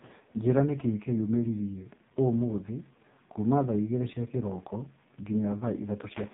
njĩra nĩkĩĩ kĩyumĩririe ũmũthĩ kuma thaa igĩrĩ cia kĩroko nginya thaa ithatũ cia